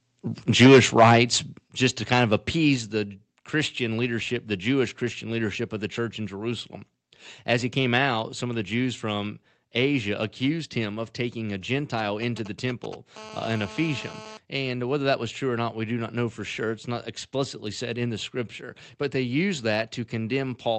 Jewish rites, just to kind of appease the Christian leadership, the Jewish Christian leadership of the church in Jerusalem. As he came out, some of the Jews from Asia accused him of taking a Gentile into the temple, uh, an Ephesian. And whether that was true or not, we do not know for sure. It's not explicitly said in the scripture, but they used that to condemn Paul.